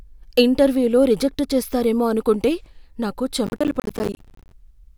ఇంటర్వ్యూలో రిజెక్ట్ చేస్తారేమో అనుకుంటే నాకు చెమటలు పడతాయి.